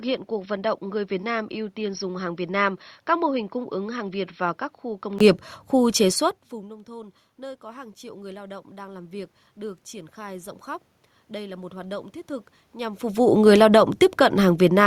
hiện cuộc vận động người Việt Nam ưu tiên dùng hàng Việt Nam, các mô hình cung ứng hàng Việt vào các khu công nghiệp, khu chế xuất, vùng nông thôn, nơi có hàng triệu người lao động đang làm việc, được triển khai rộng khắp. Đây là một hoạt động thiết thực nhằm phục vụ người lao động tiếp cận hàng Việt Nam